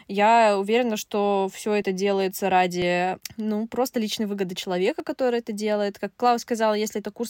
Я уверена, что все это делается ради, ну, просто личной выгоды человека, который это делает. Как Клаус сказала, если это курс